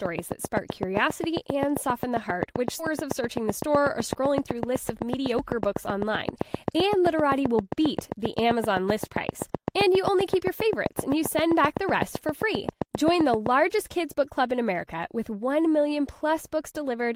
stories that spark curiosity and soften the heart, which hours of searching the store or scrolling through lists of mediocre books online. And Literati will beat the Amazon list price. And you only keep your favorites and you send back the rest for free. Join the largest kids' book club in America with 1 million plus books delivered